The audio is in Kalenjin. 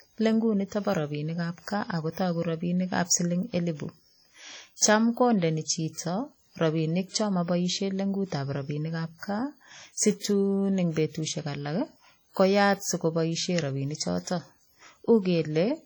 leng'ut niton boo rabinikab kaa ak kotoku rabinikab siling elibu, chaam kondoi nii chito rabinik choon moboishen leng'utab rabinikab kaa situun en betushek alak koyat sikoboishen rabini choton, ukelee